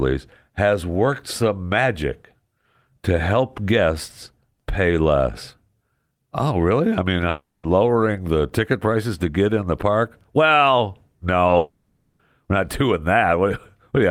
release, has worked some magic to help guests pay less. Oh, really? I mean, are lowering the ticket prices to get in the park? Well, no. We're not doing that. What, what are you out